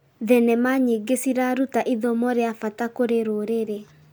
Thenema nyingĩ ciraruta ithomo rĩa bata kũrĩ rũrĩrĩ.